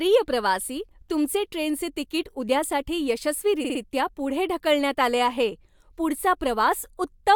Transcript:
प्रिय प्रवासी, तुमचे ट्रेनचे तिकीट उद्यासाठी यशस्वीरित्या पुढे ढकलण्यात आले आहे. पुढचा प्रवास उत्तम